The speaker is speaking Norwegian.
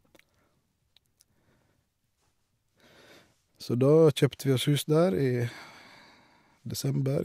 Så da kjøpte vi oss hus der i desember